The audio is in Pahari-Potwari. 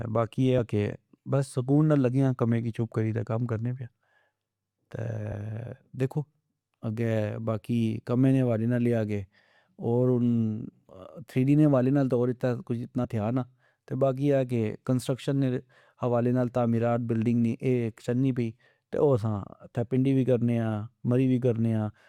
۔باقی اے آ کہ بس سکون نال لگے آ کمہ کی کم کرنے پے آ تہ دیکھو اگہ باقی اے کمے نے حوالے نال اے آ کہ اور ان تھری ڈی نے حوالے نال تہ ہور اتھہ کج تھیا نا باقی اے آ کہ کنسترکشن نے حوالے نال تعمیرات بلڈنگ نی اے چلنی پی تہ او اسا اتھہ پنڈی وی کرنے آ، مری وی کرنے آ